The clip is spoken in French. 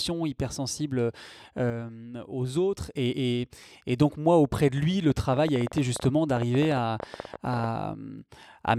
hypersensible euh, aux autres. Et, donc moi, auprès de lui, le travail a été justement d'arriver à, à,